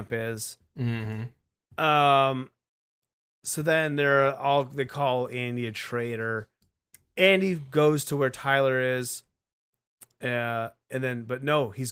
is. Mm-hmm. Um, so then they're all they call Andy a traitor. Andy goes to where Tyler is. Uh, and then but no, he's